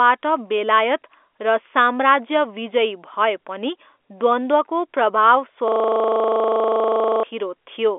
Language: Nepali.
बेलायत र साम्राज्य विजयी भए पनि द्वन्द्वको प्रभाव गहिरो थियो।